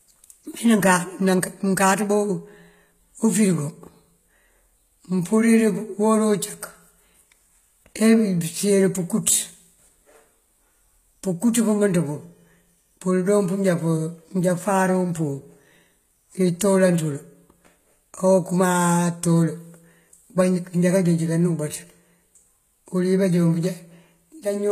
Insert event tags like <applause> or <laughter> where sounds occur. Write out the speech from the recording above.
Mënkáţ <hesitation> bá <hesitation> ufërigo mëmpurir uwora uncak eyebee pësir pënkuţ. Pënkuţ pëmënţ pun pul doo pënjá já fari umpúun keetolan ţël okëma utol njá kanjeej kanubaţ. Uwël wí banjo bunjá